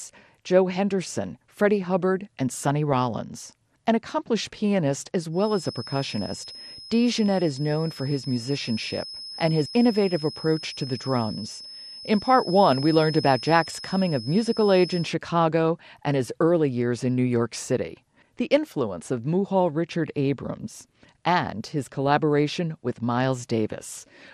Joe Henderson, Freddie Hubbard, and Sonny Rollins. An accomplished pianist as well as a percussionist, DeJohnette is known for his musicianship and his innovative approach to the drums. In part one, we learned about Jack's coming of musical age in Chicago and his early years in New York City, the influence of Muhal Richard Abrams, and his collaboration with Miles Davis,